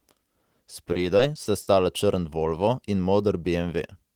Spredaj sta stala črn volvo in moder beemve.